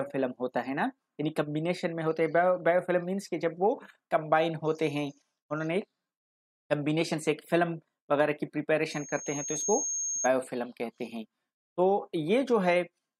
biofilm होता है ना यानी कम्बिनेशन में होते हैं बायोफिल्म मीन्स कि जब वो कंबाइन होते हैं उन्होंने कम्बिनेशन से एक फिल्म वगैरह की प्रिपरेशन करते हैं तो इसको बायोफिल्म कहते हैं तो ये जो है